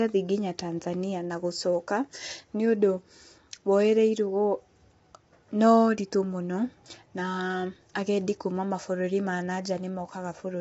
cigathĩĩ nginya Tanzania na gũcoka nĩ ũndũ woyereirwo na ũritũ mũno na agendi kuma mabũrũri ma nanja nĩ mokaga